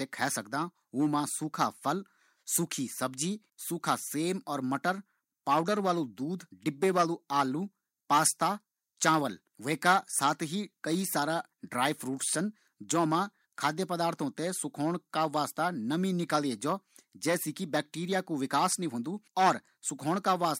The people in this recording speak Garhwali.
ते खाई सकदा उमा सूखा फल सुखी सब्जी, सूखा सेम और मटर अनाज पाउडर वालू दूध डिब्बा बंद आलू और कई सारा ड्राई फ़्रूट